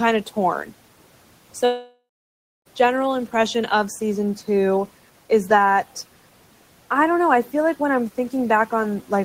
kind of torn. So general impression of season two is that I don't know. I feel like when I'm thinking back on like